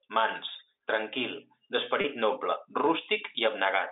mans, tranquil, d'esperit noble, rústic i abnegat.